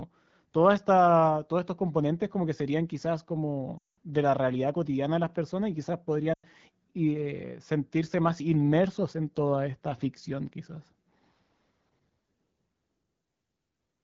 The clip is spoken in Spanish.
toda esta, todos estos componentes como que serían quizás como de la realidad cotidiana de las personas y quizás podrían eh, sentirse más inmersos en toda esta ficción quizás.